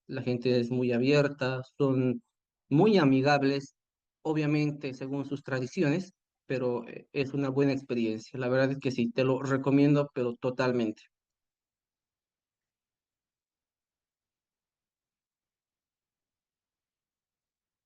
la gente es muy abierta, son muy amigables, obviamente según sus tradiciones, pero eh, es una buena experiencia. La verdad es que sí, te lo recomiendo, pero totalmente.